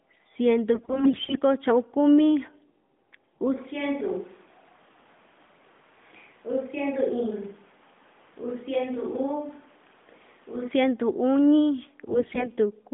siendu kumixiko cha'un kumi, uu siendu, uu siendu iin, uu siendu uu, uu siendu uñi, uu siendu